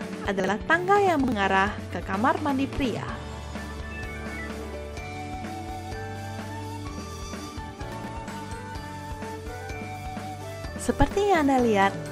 adalah tangga yang mengarah ke kamar mandi pria. Seperti yang Anda lihat,